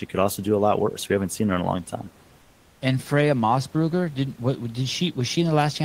could also do a lot worse. We haven't seen her in a long time. And Freya Moosbrugger didn't. What did she? Was she in the last